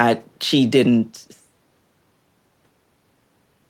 that she didn't see how she could continue to